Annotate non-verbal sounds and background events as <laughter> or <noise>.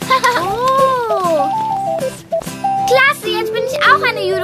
<laughs> oh! Klasse, jetzt bin ich auch eine